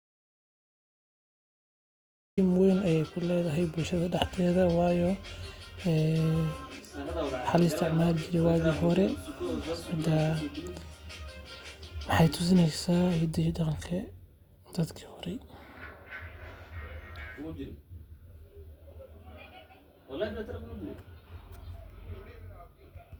weyn ay uledahay bulshada daxdetha waayo ee waxaa laisticmali jire wagi hore, waxaay tusineysaah hidi iyo daqanki dadki hore